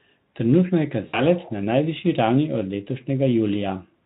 Trenutno je kazalec na najvišji ravni od letošnjega julija.